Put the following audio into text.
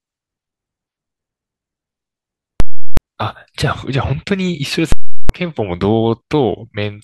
あ、じゃあ、じゃあ本当に一緒です剣法も胴と面